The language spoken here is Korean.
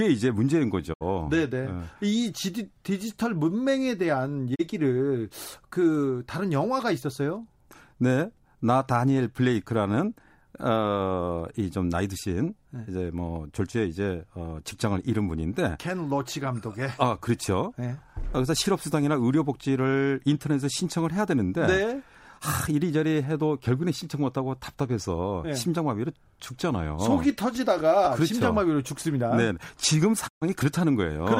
이제 문제인 거죠. 네네. 네. 이 디지, 디지털 문맹에 대한 얘기를 그 다른 영화가 있었어요? 네. 나 다니엘 블레이크라는 어이 좀 나이 드신 네. 이제 뭐 졸지에 이제 어 직장을 잃은 분인데 켄 로치 감독의 아 그렇죠. 네. 아, 그래서 실업수당이나 의료복지를 인터넷에서 신청을 해야 되는데 네. 하, 이리저리 해도 결국에 실천 못하고 답답해서 네. 심장마비로 죽잖아요. 속이 터지다가 그렇죠. 심장마비로 죽습니다. 네. 지금 상황이 그렇다는 거예요.